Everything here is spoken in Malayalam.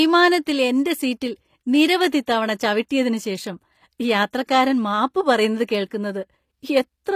വിമാനത്തിൽ എന്‍റെ സീറ്റിൽ നിരവധി തവണ ചവിട്ടിയതിനുശേഷം യാത്രക്കാരൻ മാപ്പ് പറയുന്നത് കേൾക്കുന്നത് എത്ര